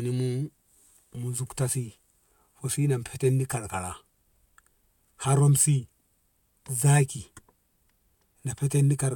mu muzukta si husina fetenni karkara haramsi zaki ne feten ni